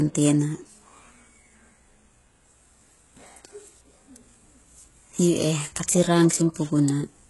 on tena. Yu eh katsi rang sin puguna.